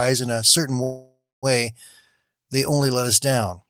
in a certain way, they only let us down